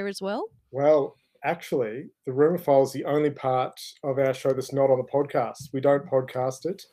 as well well actually, the rumor file is the only part of our show that's not on the podcast. We don't podcast it,